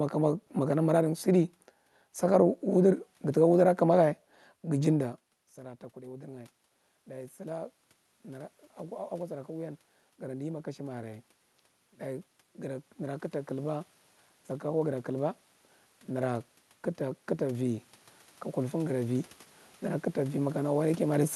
ma kana mwadm sidi sakar wudir ga taka wugrera kaya ghjaɗɗa sira ta kude wudre a ako sira kagu udan gata elilie ma kashe makir yaye dage nera kata klabu zakko gata klaba, nera kata itk vikakulfen gatvi, nera kagatavi kana wanake